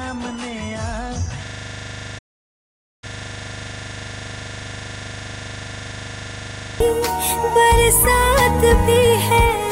सामने आ